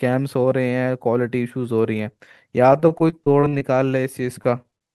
scams हो रहे हैं क्वालिटी इश्यूज हो रही हैं या तो कोई तोड़ निकाल ले इस चीज़ का